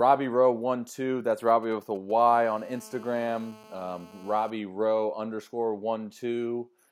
Robby Rowe one two. That's Robby with a Y on Instagram. Um, Robby Rowe underscore one two